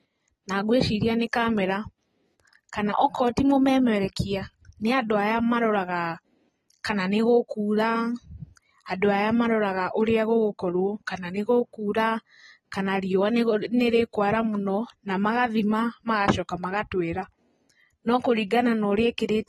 na ngwĩciria nĩ kamera. Kana akorwo ti mũmemerekia nĩ andũ arĩa maroraga kana nĩ gũkura, andũ arĩa maroraga ũrĩa gũgũkorwo kana nĩ gũkura kana riũa nĩrĩkwara mũno, na magathima magacoka magatwĩra. No kũringana na ũrĩa ekĩrĩte